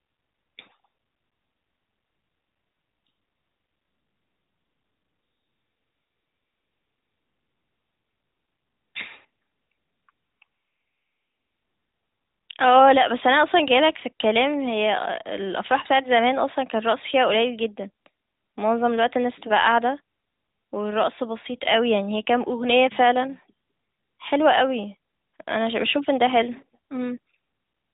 اه لا بس انا اصلا جايلك في الكلام هي الافراح بتاعت زمان اصلا كان الرقص فيها قليل جدا معظم الوقت الناس تبقى قاعده والرقص بسيط قوي يعني هي كام اغنيه فعلا حلوه قوي انا ش- بشوف ان ده حلو